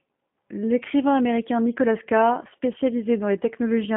L'écrivain américain Nicholas Carr, spécialisé dans les technologies